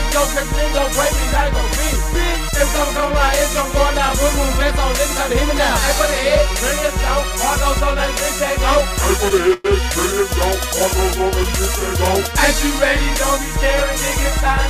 đâu chân chính đâu quay mình đang thể thể you ready, don't be staring, nigga, sign